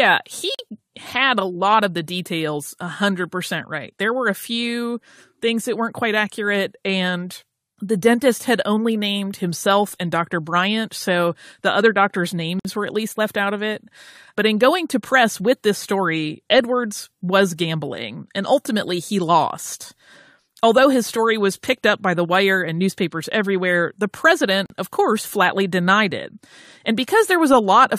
Yeah, he had a lot of the details 100% right. There were a few things that weren't quite accurate, and the dentist had only named himself and Dr. Bryant, so the other doctors' names were at least left out of it. But in going to press with this story, Edwards was gambling, and ultimately he lost. Although his story was picked up by The Wire and newspapers everywhere, the president, of course, flatly denied it. And because there was a lot of